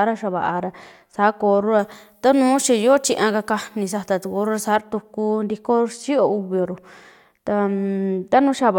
ta xaa vaara sakooru ra, ta nuju xaa yoo chiña ka kani satatukuru sara tuku ntikoo sichiyo uvioru tan tanuju xaa